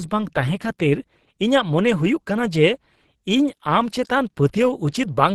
ᱵᱟᱝ ᱛᱟᱸᱦᱮ ᱠᱷᱟᱹᱛᱤᱨ ᱤᱧᱟᱜ ᱢᱚᱱᱮ ᱦᱩᱭᱩᱜ ᱠᱟᱱᱟ ᱡᱮ, ᱤᱧ ᱟᱢ ᱪᱮᱛᱟᱱ ᱯᱟᱹᱛᱭᱟᱹᱣ ᱩᱪᱤᱛ ᱵᱟᱝ